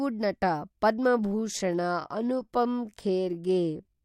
ನಟ, ಪದ್ಮಭೂಷಣ ಅನುಪಮ್‌ ಖೇರ್‌ ಗೆ